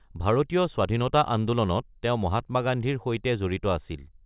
ভাৰতীয় স্বাধীনতা আন্দোলনত তেওঁ মহাত্মা গান্ধীৰ সৈতে জড়িত আছিল।